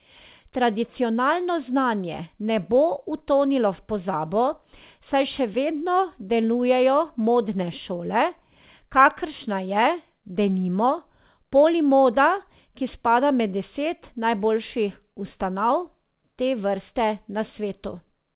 Tradicionalno znanje ne bo utonilo v pozabo, saj še vedno delujejo modne šole, kakršna je, denimo, Polimoda, ki spada med deset najboljših ustanov te vrste na svetu.